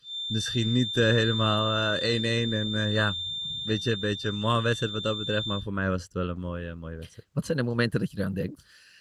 Misschien niet eh, helemaal 1-1 eh, en eh, ja, een beetje een mooie wedstrijd wat dat betreft. Maar voor mij was het wel een mooie, mooie wedstrijd. Wat zijn de momenten dat je eraan denkt?